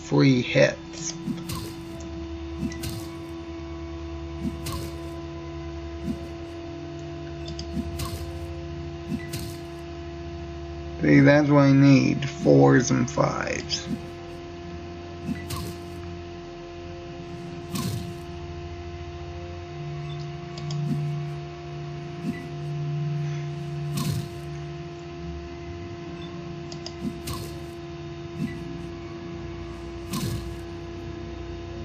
free hits. See, that's what I need, fours and fives.